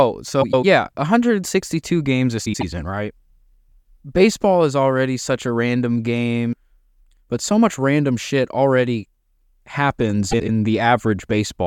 Oh, so yeah, 162 games a season, right? Baseball is already such a random game, but so much random shit already happens in the average baseball